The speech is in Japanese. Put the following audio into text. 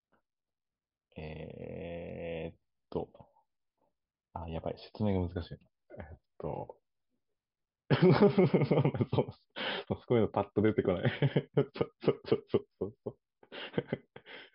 えーっと、あ、やばい、説明が難しいな。えっと、そうなんそうそうなんです。そうすごいうのパッと出てこない。そうそうそうそうそうそう。